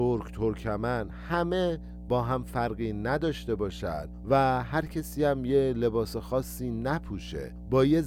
ترک، ترکمن همه با هم فرقی نداشته باشد و هر کسی هم یه لباس خاصی نپوشه با یه